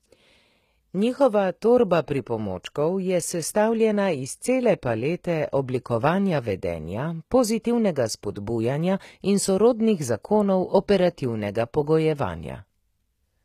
Njihova torba pripomočkov je sestavljena iz cele palete oblikovanja vedenja, pozitivnega spodbujanja in sorodnih zakonov operativnega pogojevanja.